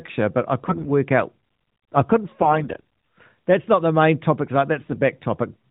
picture, but I couldn't work out, I couldn't find it. That's not the main topic tonight, that's the back topic.